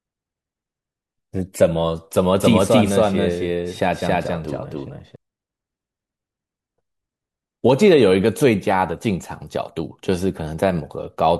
是怎么怎么计算那些下降角度那些？我记得有一个最佳的进场角度，就是可能在某个高